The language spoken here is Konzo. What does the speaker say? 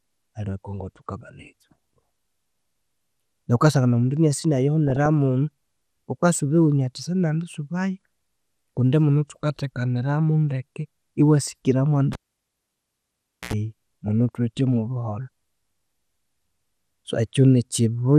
aliwe e congo thukabana ebi. Neryo ghukasangana omundu inasa inayihunira munu, ghukasuba ewenyu? Athi sinendisubayu kundi munu thukathekaniramu ndeke. Iwasikira mwandeke, eeee munu thuwithe mwobuholho. So ekyu nikyibuya